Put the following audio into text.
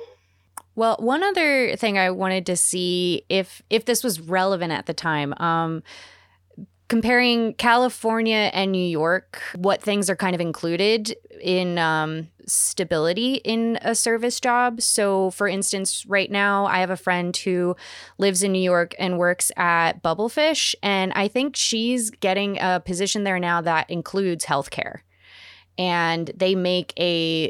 Well, one other thing I wanted to see if if this was relevant at the time. Um, comparing California and New York, what things are kind of included in um, stability in a service job. So, for instance, right now I have a friend who lives in New York and works at Bubblefish, and I think she's getting a position there now that includes healthcare and they make a